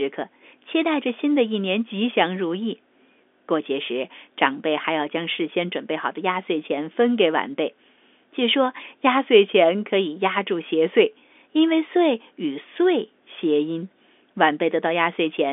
刻，期待着新的一年吉祥如意。过节时，长辈还要将事先准备好的压岁钱分给晚辈。据说，压岁钱可以压住邪祟，因为“岁”与“岁”谐音，晚辈得到压岁钱